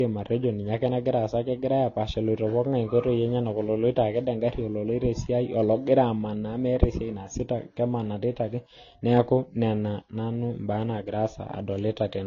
ajo ina nagira assa ololoito e siai, ololoito aked engari ologira ake